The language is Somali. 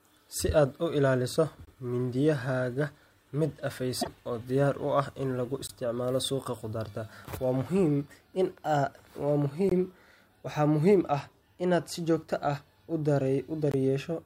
Si aad u ilaaliso mindiyahaaga mid afaysan oo diyaar u ah in lagu isticmaalo suuqa khudaarta, waxa muhiim ah inaad si joogto ah u daryeesho